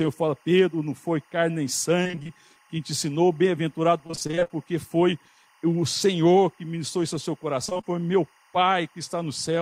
Senhor fala, Pedro, não foi carne nem sangue quem te ensinou, bem-aventurado você é, porque foi o Senhor que ministrou isso ao seu coração, foi meu Pai que está nos céus,